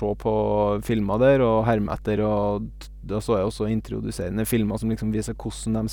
sjå på filmer der og herme etter og t det også er også introduserende filmer som liksom viser kossen dem